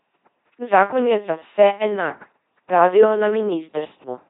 Zakon je za vse enak, pravijo na ministrstvu.